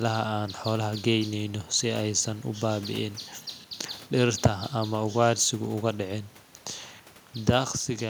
meelaha aan xoolaha geyneyno si aysan u baabi’in dhirta ama ugaadhsigu uga dhicin. Daaqsiga